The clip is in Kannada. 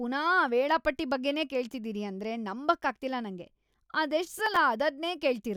ಪುನಾ ಆ ವೇಳಾಪಟ್ಟಿ ಬಗ್ಗೆನೇ ಕೇಳ್ತಿದೀರಿ ಅಂದ್ರೆ ನಂಬಕ್ಕಾಗ್ತಿಲ್ಲ ನಂಗೆ! ಅದೆಷ್ಟ್‌ ಸಲ ಅದದ್ನೇ ಕೇಳ್ತೀರ್ರಿ?!